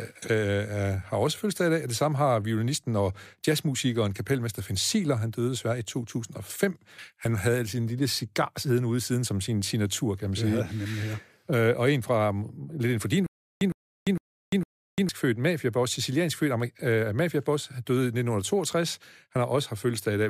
øh, har også fødselsdag i dag. Det samme har violinisten og jazzmusikeren kapelmester Finn Siler. Han døde desværre i 2005. Han havde sin lille cigar siden ude siden som sin signatur, kan man sige. Ja, nemlig, ja øh, og en fra lidt inden for din født mafiaboss, siciliansk født øh, mafiaboss, døde i 1962. Han har også haft fødselsdag i dag,